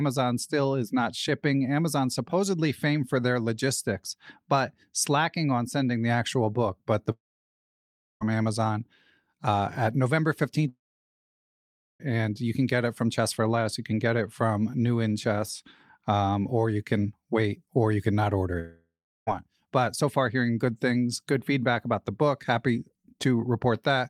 Amazon still is not shipping. Amazon supposedly famed for their logistics, but slacking on sending the actual book. But the from Amazon uh, at November 15th and you can get it from Chess for Less. You can get it from New in Chess, um, or you can wait, or you can not order want. But so far, hearing good things, good feedback about the book. Happy to report that.